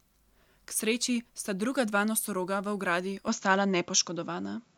K sreči sta druga dva nosoroga v ogradi ostala nepoškodovana.